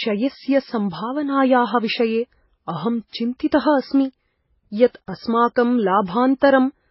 सम्भावनायाः विषये अहं चिन्तितः अस्मि यत् अस्माकं लाभान्तरं